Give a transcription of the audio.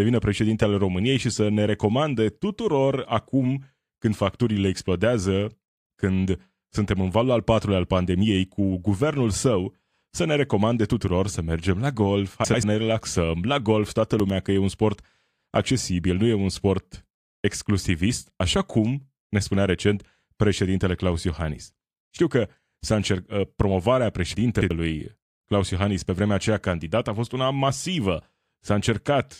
devină președintele României și să ne recomande tuturor acum când facturile explodează, când suntem în valul al patrulea al pandemiei cu guvernul său, să ne recomande tuturor să mergem la golf, hai să ne relaxăm, la golf toată lumea că e un sport accesibil, nu e un sport exclusivist, așa cum ne spunea recent președintele Claus Iohannis. Știu că s-a încerc, promovarea președintelui Claus Iohannis, pe vremea aceea candidat, a fost una masivă. S-a încercat